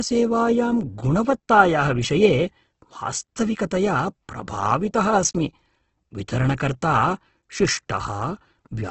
वितरणसेवायां गुणवत्तायाः विषये वास्तविकतया प्रभावितः अस्मि। वितरणकर्ता शिष्टः